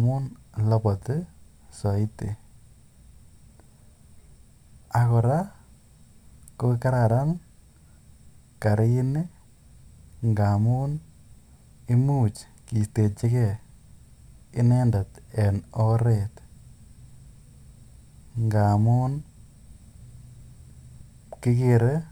loboti soiti ak kora ko kararan karini ngamun imuch kistechike inendet en oreet ngamun kikere